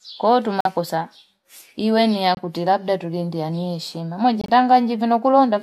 Kwa otumakosa, iwe ni ya kutirapda tulindi ya nyeshima. Mwajindanga njifuno kulonda,